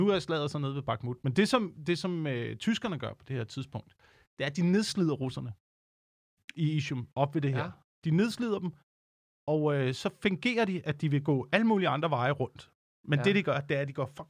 er slaget så nede ved Bakhmut. Men det, som, det, som øh, tyskerne gør på det her tidspunkt, det er, at de nedslider russerne i Ishum op ved det her. Ja. De nedslider dem, og øh, så fungerer de, at de vil gå alle mulige andre veje rundt. Men ja. det, de gør, det er, at de går fucking